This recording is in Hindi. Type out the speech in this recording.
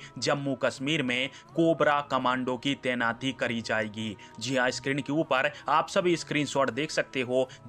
जम्मू कश्मीर में कोबरा कमांडो की तैनाती करी जाएगी जी हाँ स्क्रीन के ऊपर आप सभी स्क्रीन देख सकते हो